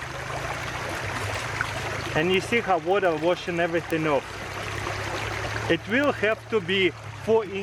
and you see how water washing everything off. It will have to be 4